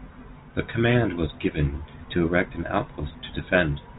The command was given to erect an outpost to defend